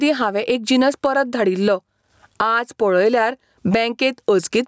आदीं हावें एक जिनस परत धाडिल्लो. आज पळयल्यार बँकेंत अचकीत